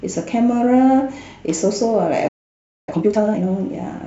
it's a camera it's also a like a computer you know ya